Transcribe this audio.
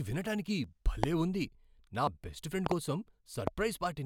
వినడానికి భలే ఉంది! నా బెస్ట్ ఫ్రెండ్ కోసం సర్ప్రైజ్ పార్టీని